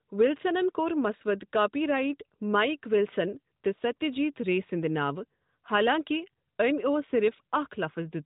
ولسننكور مسودٕ copyright Mike Wilson تہٕ Satyajit Ray سٕنٛد ناوٕ ، حالانٛکہ أمۍ اوس صرف اکھ لفٕظ